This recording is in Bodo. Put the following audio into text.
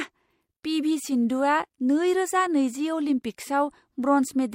पि भि सिन्धुआ नैरोजा नैजि अलिम्पिक्सआव ब्र'न्ज मेडेल